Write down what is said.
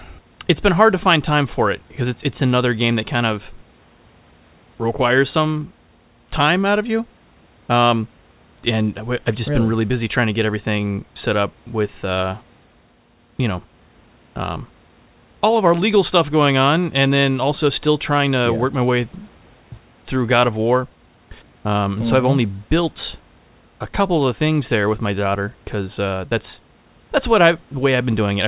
it's been hard to find time for it because it's it's another game that kind of requires some time out of you. Um, and I've just really? been really busy trying to get everything set up with, uh, you know, um, all of our legal stuff going on, and then also still trying to yeah. work my way through God of War. Um, mm-hmm. So I've mm-hmm. only built a couple of things there with my daughter because uh, that's that's what I the way I've been doing it.